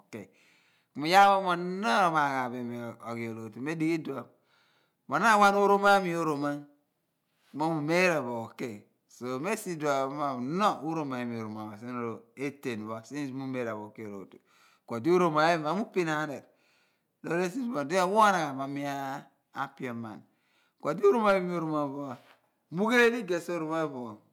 ukhi mo ono rawaghan o romaami oroma kumi umeera bo ukhi kues i iduon pho mo ono uromaimi sien eteen pho kuodi uroma imi mo miuphin aniir loor esi di odiowa onaghan mo miapioman kuo di uroma bo imi orma pho opo pho miugheeli i'ges oromapho